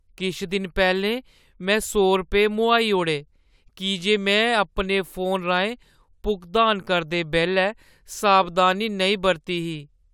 किश दिन पैह्‌लें मैं सौ रपेऽ मोहाई ओड़े की जे मैं अपने फोन राहें भुगतान करदे बेल्लै सावधानी नेईं बरती ही।